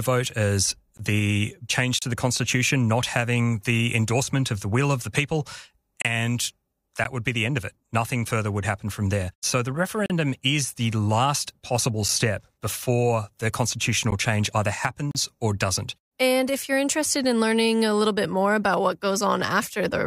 vote as the change to the Constitution not having the endorsement of the will of the people, and that would be the end of it. Nothing further would happen from there. So the referendum is the last possible step before the constitutional change either happens or doesn't. And if you're interested in learning a little bit more about what goes on after the